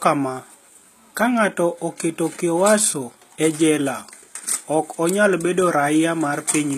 kama: "Ka nig'ato oket kyohwaso [e jela], ok oniyal bedo raia mar piny